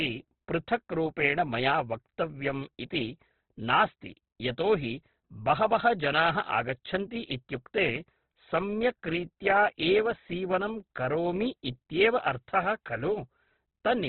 पृथक् रूपेण मया वक्तव्यम् इति नास्ति यतो हि बहवः जनाः आगच्छन्ति इत्युक्ते सम्यक् रीत्या एव सीवनं करोमि इत्येव अर्थः खलु